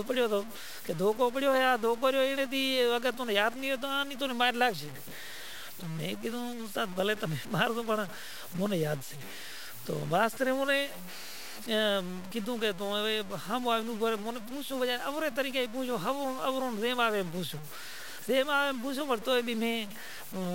پڑیوں توں کہ دھوکو پڑیو ھے آ دھوکو رے اینڑاں تھی اگر تو نے یاد نہیں ھوتا نی تو نے مئڑ لگشے۔ تو میں گیھدھوں استاد بھلے تمے مار دو پڑں مونے یاد سے۔ تو ماسترے مونے ایں گیھدھوں کہ توں اوے ھبوائے اینوں مورے پچھوے جویئے اورے طریقے تھی پوچھو۔ ھوروں اوروں جیم آوے پوچھو۔ جیم آوے پوچھو توئے بھی میں